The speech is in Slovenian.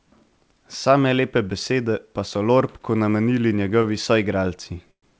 Same lepe besede pa so Lorbku namenili njegovi soigralci.